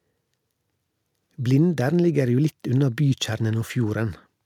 Blindern ligger jo litt unna bykjernen og fjorden.